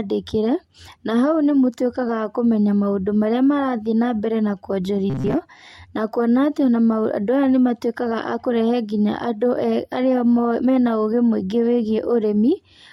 mũmandĩkĩre, na hau nĩ mũtuĩkaga a kũmenya maũndũ marĩa marathiĩ nambere na kwonjorithio, na kuona atĩ onama andũ aya nĩ matuĩkaga akũrehe nginya andũ arĩa mena ũgĩ mũingĩ wĩgiĩ ũrĩmi,